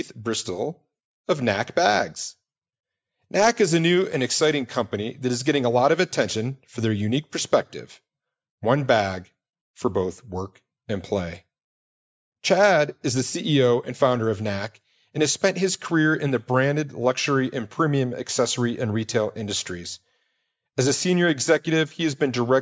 Bristol of Knack Bags. Knack is a new and exciting company that is getting a lot of attention for their unique perspective, one bag for both work and play. Chad is the CEO and founder of Knack and has spent his career in the branded luxury and premium accessory and retail industries. As a senior executive, he has been directly